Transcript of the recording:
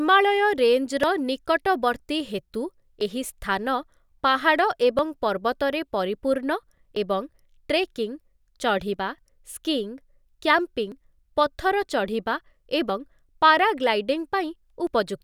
ହିମାଳୟ ରେଞ୍ଜର ନିକଟବର୍ତ୍ତୀ ହେତୁ, ଏହି ସ୍ଥାନ ପାହାଡ଼ ଏବଂ ପର୍ବତରେ ପରିପୂର୍ଣ୍ଣ ଏବଂ ଟ୍ରେକିଂ, ଚଢିବା, ସ୍କିଙ୍ଗ୍, କ୍ୟାମ୍ପିଂ, ପଥର ଚଢ଼ିବା ଏବଂ ପାରାଗ୍ଲାଇଡିଂ ପାଇଁ ଉପଯୁକ୍ତ